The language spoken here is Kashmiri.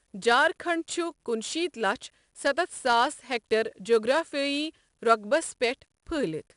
جھارکھنڈ چُھ کُنِشیتھ لَچھ ستتھ ساس ہیٚکٹیر جغرافِیٲیی رۄقبَس پیٚٹھ پھٔہلِتھ ۔